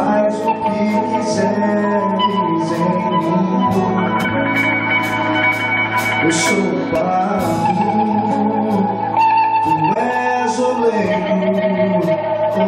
Eu sou o barro, tu és o leito.